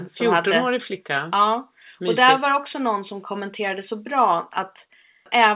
Just Det. 14-årig flicka. Ja. Mysigt. Och där var det också någon som kommenterade så bra att även